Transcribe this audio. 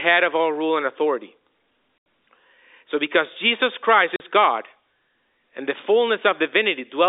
head of all rule and authority. So, because Jesus Christ is God and the fullness of divinity dwells